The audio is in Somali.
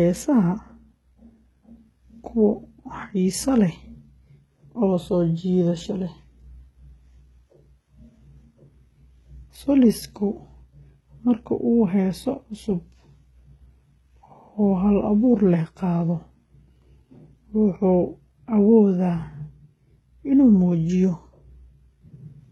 heesaha kuwo xiiso leh oo soo jiidasho leh. Solist-ku marka uu heeso cusub oo hal-abuur leh qaado, wuxuu awoodaa inuu muujiyo